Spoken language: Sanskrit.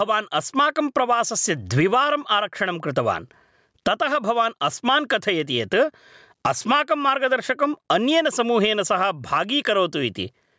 भवान् अस्माकं प्रवासस्य द्विवारं आरक्षणं कृतवान्, ततः भवान् अस्मान् कथयति यत् अस्माकं मार्गदर्शकं अन्येन समूहेन सह भागीकरोतु इति।